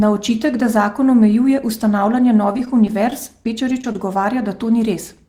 Na očitek, da zakon omejuje ustanavljanje novih univerz, Pečarič odgovarja, da to ni res.